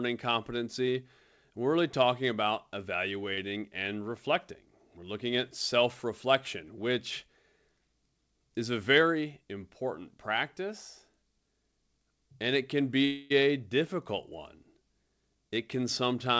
learning competency. We're really talking about evaluating and reflecting. We're looking at self reflection, which is a very important practice and it can be a difficult one. It can sometimes